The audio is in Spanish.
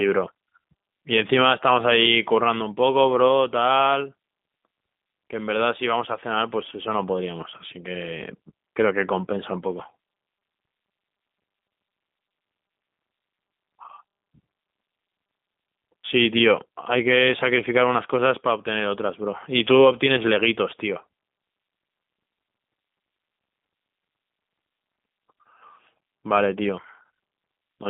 bro. Y encima estamos ahí currando un poco, bro, tal. Que en verdad si vamos a cenar, pues eso no podríamos. Así que creo que compensa un poco. Sí, tío, hay que sacrificar unas cosas para obtener otras, bro. Y tú obtienes leguitos, tío. Vale, tío. No,